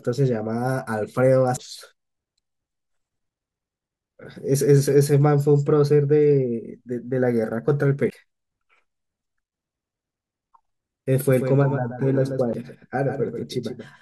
se llama Alfredo Vázquez Cos. Es, es- ese man fue un prócer de, de, de la guerra contra el Perú, Eh, Fue el comandante de la escuadrilla. Ah, no, pero qué chimba.